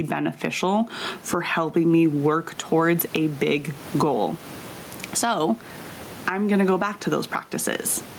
beneficial for helping me work towards a big goal. So, I'm going to go back to those practices.